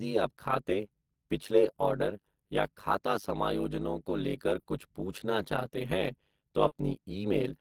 आप खाते, पिछले ऑर्डर, या खाता समायोजनों को लेकर कुछ पूछना चाहते हैं, तो अपनी ईमेल